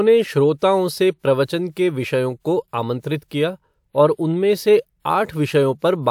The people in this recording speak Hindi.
श्रोताओं से प्रवचन के विषयों को आमंत्रित किया और उनमें से आठ विषयों पर